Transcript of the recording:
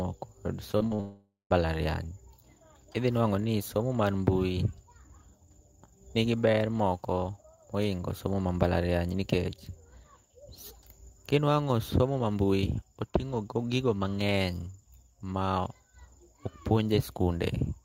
kod somo mbalariany, idhi nuang'o ni somo mar mbui nigi ber moko mohingo somo mar mbalariany. Nikech, kinuang'o somo ma mbui oting'o gigo mang'eny ma ok puonje e skunde